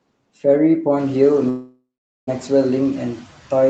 Fairy Point Hill Maxwell LINK and Tai